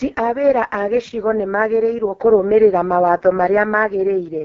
a wĩra a gĩcigo nĩmagĩrĩirwo kũrũmĩrĩra mawatho marĩa magĩrĩire